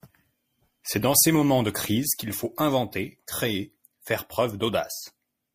C’est dans ces moments de crise qu’il faut inventer, créer, faire preuve d’audace.